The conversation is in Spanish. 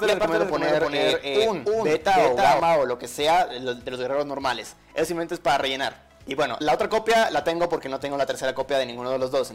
Y aparte les recomiendo poner eh, un beta o gamma o lo que sea de los, guerreros normales. Eso simplemente es para rellenar. Y bueno, la otra copia la tengo porque no tengo la tercera copia de ninguno de los dos.